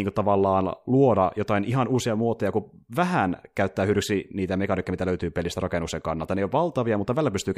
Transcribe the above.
kuin tavallaan luoda jotain ihan uusia muotoja, kun vähän käyttää hyödyksi niitä mekaniikkoja, mitä löytyy pelistä rakennuksen kannalta. Ne on valtavia, mutta välillä pystyy